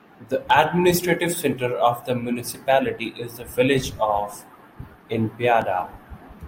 The administrative centre of the municipality is the village of Innbygda.